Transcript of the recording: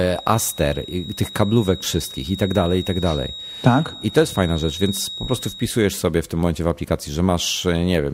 e, Aster, tych kablówek wszystkich i tak dalej, i tak dalej. Tak. I to jest fajna rzecz, więc po prostu wpisujesz sobie w tym momencie w aplikacji, że masz, e, nie wiem,